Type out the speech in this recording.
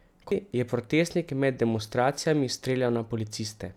je protestnik med demonstracijami streljal na policiste.